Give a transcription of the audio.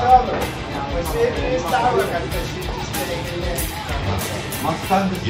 マッタング。